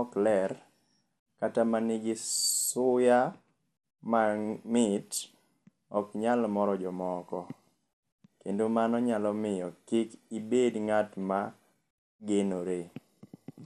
ok ler kata ma nigi suya mamit ok nyal moro jomoko. Kendo mano nyalo miyo kik ibed ng'at ma genore.